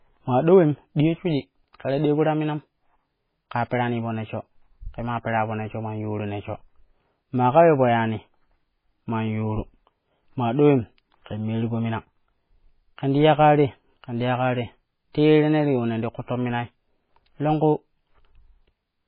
maa dowem diya shuiji ke ta ɗeego ta minam ƙaa peranii po neshasho, ke maa pera po neshsho, man yuuro neshsho maa ka ule po yani man yuuru maa dowen ƙen meeri go mima ƙen ti ya kaa te ƙen ti ya kaa te te yene ti yuum nen ti kutton monai longku